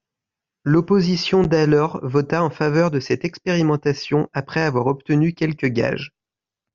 L’opposition d’alors vota en faveur de cette expérimentation après avoir obtenu quelques gages.